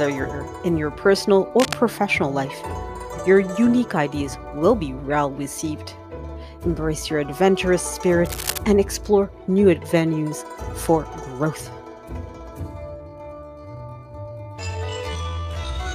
you're in your personal or professional life. Your unique ideas will be well received. Embrace your adventurous spirit and explore new avenues for growth.